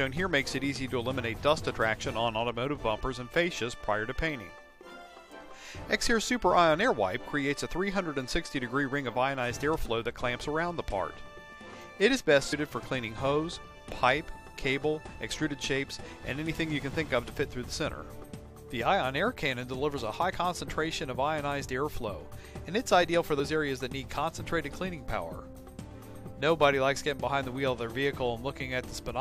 shown here makes it easy to eliminate dust attraction on automotive bumpers and fascias prior to painting. EXAIR Super Ion Air Wipe creates a 360 degree ring of ionized airflow that clamps around the part. It is best suited for cleaning hose, pipe, cable, extruded shapes, and anything you can think of to fit through the center. The ion air cannon delivers a high concentration of ionized airflow, and it's ideal for those areas that need concentrated cleaning power. Nobody likes getting behind the wheel of their vehicle and looking at the